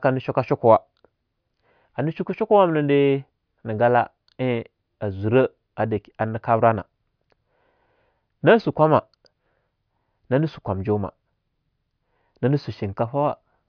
na chukah chukuwah anah chukah chukuwam nade na galah eing a zurah ar na kabbrah nah. Nah su kwamah nane su kwamjumah, nani su chinkafawa,